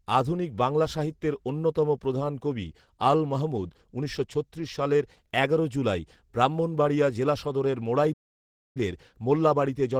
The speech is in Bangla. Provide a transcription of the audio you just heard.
আধুনিক বাংলা সাহিত্যের অন্যতম প্রধান কবি আল মাহমুদ উনিশশো ছত্রিশ সালের এগারো জুলাই ব্রাহ্মণবাড়িয়া জেলা সদরের মোড়াইলের মোল্লাবাড়িতে